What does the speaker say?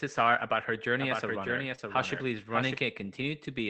Intisar about her journey as a runner, how she believes running can continue to be